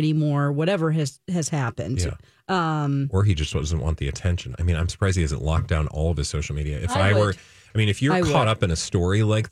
anymore. Whatever has has happened. Yeah. Um, or he just doesn't want the attention. I mean, I'm surprised he hasn't locked down all of his social media. If I, I were, I mean, if you're I caught would. up in a story like